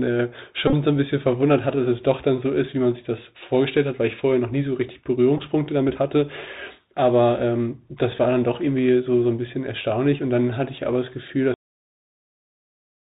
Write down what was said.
äh, schon so ein bisschen verwundert hat, dass es doch dann so ist, wie man sich das vorgestellt hat, weil ich vorher noch nie so richtig Berührungspunkte damit hatte. Aber ähm, das war dann doch irgendwie so, so ein bisschen erstaunlich. Und dann hatte ich aber das Gefühl, dass ähm,